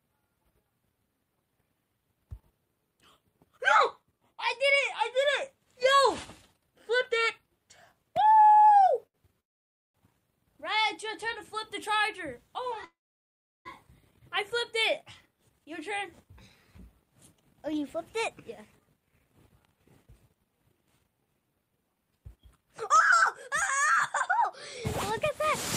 No! I did it! I did it! Yo! Flipped it! Woo! Right, your turn to flip the charger. Oh! I flipped it! Your turn. Oh, you flipped it? Yeah. Oh! oh! Look at that!